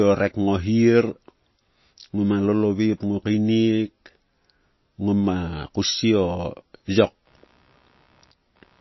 o rek ngo hier. ngoma lol oveep ngo kaineek. ngoma kaussie o yok